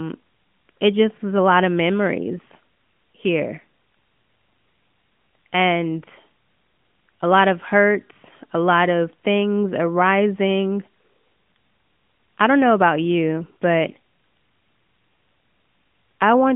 it just was a lot of memories here and a lot of hurts, a lot of things arising. I don't know about you, but I want